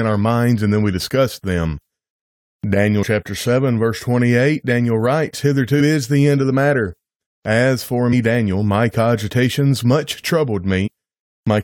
our minds, and then we discuss them. Daniel chapter 7, verse 28, Daniel writes, Hitherto is the end of the matter. As for me, Daniel, my cogitations much troubled me. My